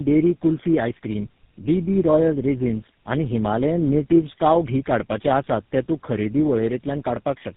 dairy kulfi ice cream, B B royal raisins आनी Himalayan natives cow ghee काडपाचे आसात ते तूं खरेदी वळेरेंतल्यान काडपाक